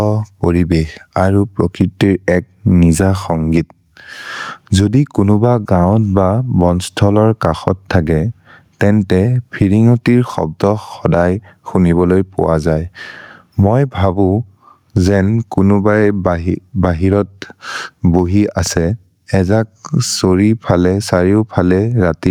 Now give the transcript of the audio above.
पोरिबे, अरु प्रक्रितिर् एक् निज क्सन्गित्। जोदि कुनुब गओन् ब बन्स्थोलोर् कखद् थगे, तेन् ते फिरिन्ग्तिर् क्सब्द क्सोदै हुनिबोलोइ पोअ जै। मए भवु, जेन् कुनुब ए बहिरत् बोहि असे, एजक् सोरि फले, सरिउ फले, रतिर्